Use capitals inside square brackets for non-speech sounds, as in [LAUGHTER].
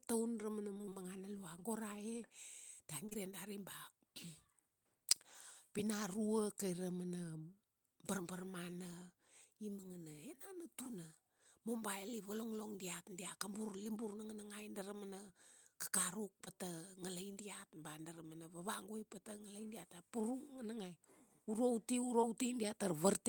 taun ra mana mangangana lua. Go ra e, da gire dari ba, [NOISE] pinarua kai ramana barbarmana i mangana enana tuna. Mobile i valonglong diat dia kabur libur nanganangai dari ra mana kakaruk pata ngalai diat, ba dara mana vavaguai pata ngalai diat a pururung nanganangai. Uro uti, uro uti diatar vating